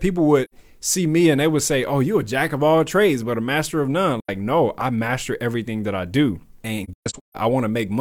People would see me and they would say, Oh, you're a jack of all trades, but a master of none. Like, no, I master everything that I do. And guess what? I want to make